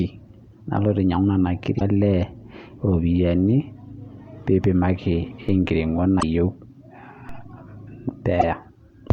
naloito ainyiangu nena kirik, olee ropiyani pee eipimaki ekiringo nayieu peeya.